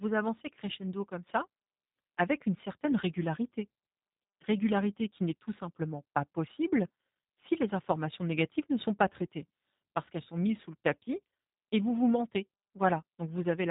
vous avancez crescendo comme ça, avec une certaine régularité. Régularité qui n'est tout simplement pas possible si les informations négatives ne sont pas traitées, parce qu'elles sont mises sous le tapis et vous vous mentez. Voilà, donc vous avez